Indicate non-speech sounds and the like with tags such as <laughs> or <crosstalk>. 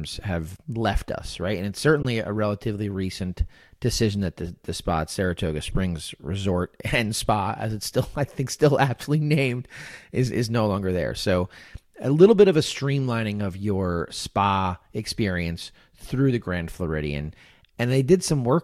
have left us, right? And it's certainly a relatively recent decision that the, the spa Saratoga Springs Resort <laughs> and Spa, as it's still, I think, still aptly named, is is no longer there. So, a little bit of a streamlining of your spa experience through the Grand Floridian, and they did some work